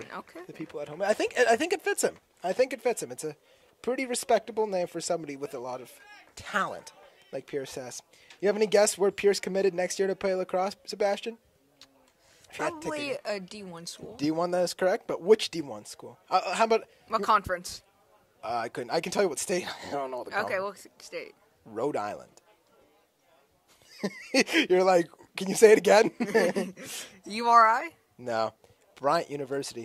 okay. the people at home. I think I think it fits him. I think it fits him. It's a pretty respectable name for somebody with a lot of talent, like Pierce has. You have any guess where Pierce committed next year to play lacrosse, Sebastian? Probably a D1 school. D1, that is correct. But which D1 school? Uh, uh, how about a conference? Uh, I couldn't. I can tell you what state. I don't know what the. Okay, what well, state? Rhode Island. You're like, can you say it again? URI? No, Bryant University,